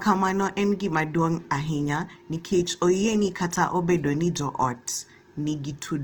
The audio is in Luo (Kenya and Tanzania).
kamano en gima duong’ ahinya nikech oyie ni kata obedo ni jo ot nigi